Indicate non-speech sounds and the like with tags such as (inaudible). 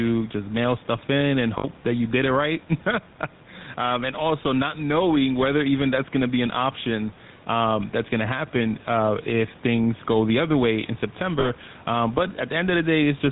to just mail stuff in and hope that you did it right. (laughs) um, and also not knowing whether even that's going to be an option um, that's going to happen uh, if things go the other way in September. Um, but at the end of the day, it's just